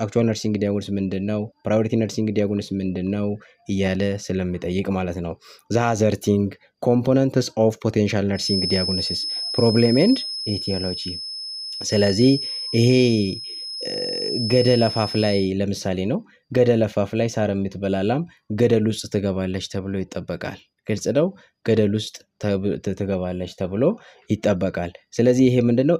አክቹዋል ነርሲንግ ዲያግኖስ ምንድን ነው፣ ፕራዮሪቲ ነርሲንግ ዲያግኖስ ምንድን ነው እያለ ስለሚጠይቅ ማለት ነው። ዘ አዘር ቲንግ ኮምፖነንትስ ኦፍ ፖቴንሻል ነርሲንግ ዲያግኖሲስ ፕሮብሌም ኤንድ ኤቲዮሎጂ ስለዚህ ይሄ ገደል አፋፍ ላይ ለምሳሌ ነው ገደል አፋፍ ላይ ሳር የምትበላ ላም ገደል ውስጥ ትገባለች ተብሎ ይጠበቃል። ግልጽ ነው። ገደል ውስጥ ትገባለች ተብሎ ይጠበቃል። ስለዚህ ይሄ ምንድን ነው?